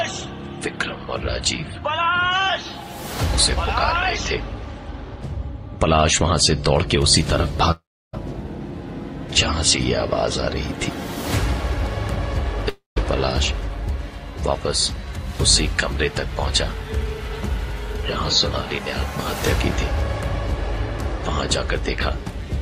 विक्रम और राजीव पलाश उसे पुकार रहे थे पलाश वहां से दौड़ के उसी तरफ भागा जहां से यह आवाज आ रही थी वक्त पलाश वापस उसी कमरे तक पहुंचा जहां सोनाली ने आत्महत्या की थी वहां जाकर देखा